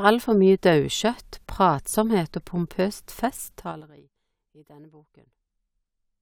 er alt for mye daukjøtt, pratsomhet og pompøst festtaleri i denne boken.